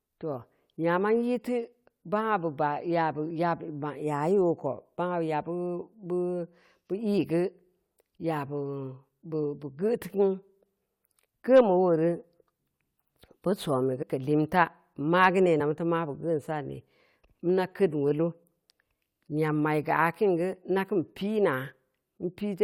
Too, nyamma nii teu, bangna bub a, yaa bu ma’ yaye oo ko bangna yabuu bu ii geu yabu buu buu geu teu keun, geu’n beu ooreu. beu sooni keu linta, maa geu neena mu teu mabe geu’n sa’ne, nna keud weula, nyam mai ka akin geu na kin pii na n pii